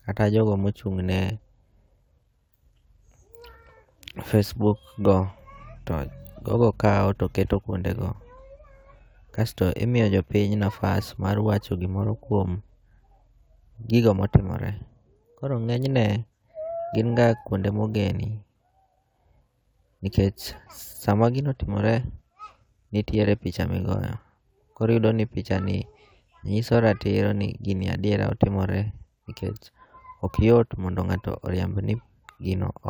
kata jogo ma ochung'ne facebook go to jogo kau to keto kuondego, kasto imiyo jo piny nafas mar wacho gimoro kuomgigo motimore. koro nge'nyne gin ga kuonde mogeni nikech sama gino otimore nitiere picha migoyo koro iyudo ni pichani nyiso ratiro ni gini adiera otimore nikech okyot mondo nga'to oriemb ni gino